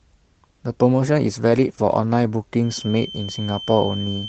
the promotion is valid for online bookings made in Singapore only